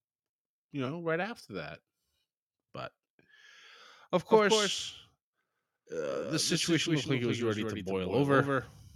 You know, right after that. But of course, uh, this situation looked like it was ready to boil over.